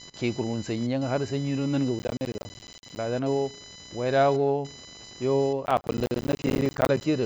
kurgu samyi sanyi lugu damediga dan go wayga go y acul nefe jin kala kie